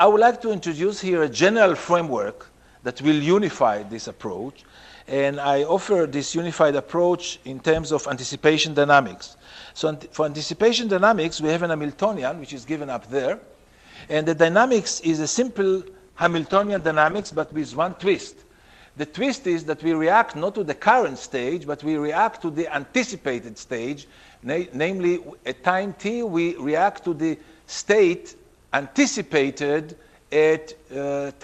would like to introduce here a general framework that will unify this approach. And I offer this unified approach in terms of anticipation dynamics. So for anticipation dynamics, we have an Hamiltonian, which is given up there. And the dynamics is a simple Hamiltonian dynamics, but with one twist. The twist is that we react not to the current stage, but we react to the anticipated stage, na namely at time t, we react to the state anticipated at uh,